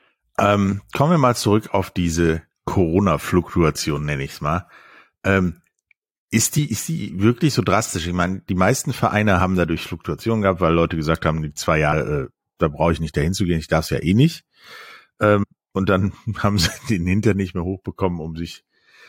Ähm, kommen wir mal zurück auf diese Corona-Fluktuation, nenne ich es mal. Ähm, ist die, ist die wirklich so drastisch? Ich meine, die meisten Vereine haben dadurch Fluktuationen gehabt, weil Leute gesagt haben, die zwei Jahre, äh, da brauche ich nicht dahin zu gehen, ich darf es ja eh nicht. Ähm, und dann haben sie den Hinter nicht mehr hochbekommen, um sich